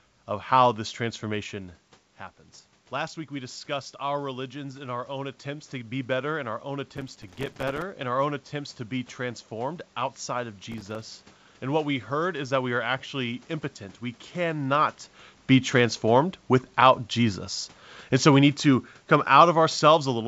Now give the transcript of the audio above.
of how this transformation happens. Last week, we discussed our religions and our own attempts to be better, and our own attempts to get better, and our own attempts to be transformed outside of Jesus. And what we heard is that we are actually impotent. We cannot be transformed without Jesus. And so we need to come out of ourselves a little